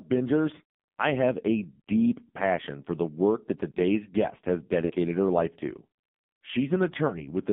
bingers? I have a deep passion for the work that today's guest has dedicated her life to. She's an attorney with the